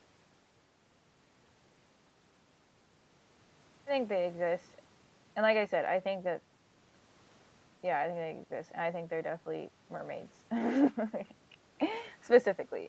I think they exist. And like I said, I think that yeah, I think they exist. And I think they're definitely mermaids. Specifically.